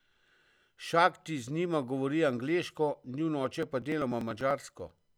Šakti z njima govori angleško, njun oče pa deloma madžarsko.